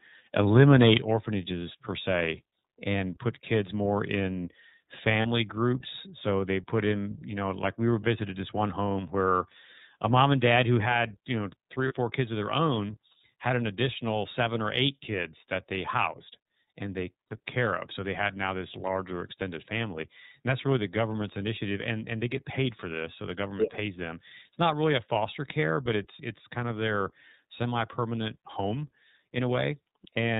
eliminate orphanages per se and put kids more in family groups. So they put in, you know, like we were visited this one home where a mom and dad who had, you know, three or four kids of their own had an additional seven or eight kids that they housed and they took care of. So they had now this larger extended family. And that's really the government's initiative and and they get paid for this. So the government yeah. pays them. It's not really a foster care, but it's it's kind of their semi-permanent home in a way. And